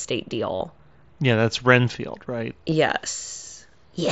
estate deal. Yeah, that's Renfield, right? Yes.